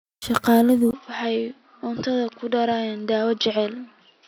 Shaqaaluhu waxa uu cuntada ku daray dawo jacayl